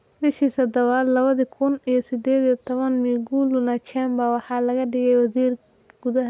Bishi sadadawad lawadhii kun iyo sided iyo towan Mwigulu Nachemba waxa lakadige wazir kudaxa.